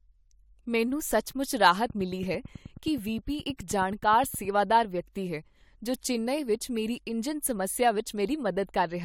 ਮੈਨੂੰ ਸੱਚਮੁੱਚ ਰਾਹਤ ਮਿਲੀ ਹੈ ਕੀ ਵੀ.ਪੀ. ਇੱਕ ਜਾਣਕਾਰ ਸੇਵਾਦਾਰ ਵਿਅਕਤੀ ਹੈ ਜੋ ਚੇਨਈ ਵਿੱਚ ਮੇਰੀ ਇੰਜਣ ਸਮੱਸਿਆ ਵਿੱਚ ਮੇਰੀ ਮਦਦ ਕਰ ਰਿਹਾ